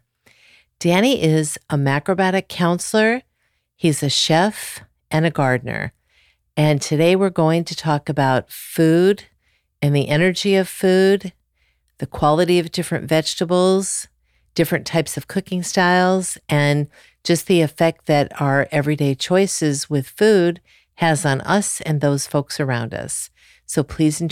Danny is a macrobiotic counselor, he's a chef, and a gardener. And today we're going to talk about food and the energy of food, the quality of different vegetables, different types of cooking styles, and just the effect that our everyday choices with food has on us and those folks around us. So please